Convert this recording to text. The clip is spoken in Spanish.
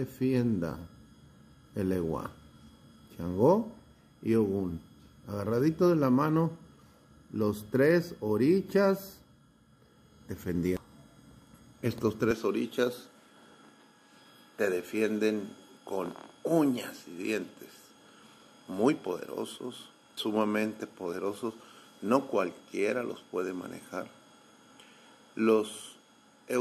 defienda el Ewa, Changó y Ogún. Agarradito de la mano los tres orichas defendiendo. Estos tres orichas te defienden con uñas y dientes, muy poderosos, sumamente poderosos, no cualquiera los puede manejar. Los he